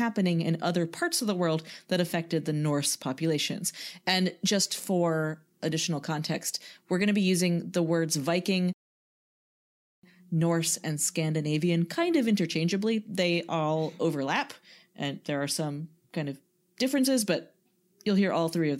happening in other parts of the world that affected the Norse populations. And just for additional context, we're going to be using the words Viking, Norse, and Scandinavian kind of interchangeably. They all overlap, and there are some kind of differences, but you'll hear all three of